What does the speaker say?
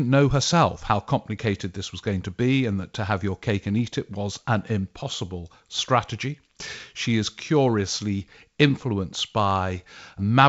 know herself how complicated this was going to be and that to have your cake and eat it was an impossible strategy. She is curiously influenced by